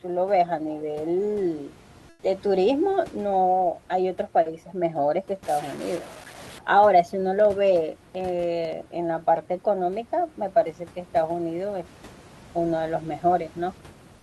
tú lo ves a nivel de turismo, no hay otros países mejores que Estados Unidos. Ahora, si uno lo ve eh, en la parte económica, me parece que Estados Unidos es uno de los mejores, ¿no?